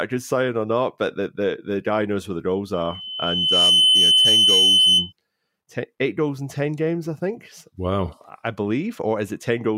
a good sign or not?" But the the, the guy knows where the goals are, and um, you know, ten goals and Ten, eight goals in ten games, I think. Wow, I believe, or is it ten goals